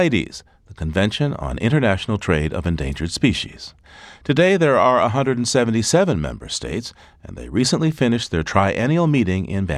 CITES, the Convention on International Trade of Endangered Species. Today, there are 177 member states, and they recently finished their triennial meeting in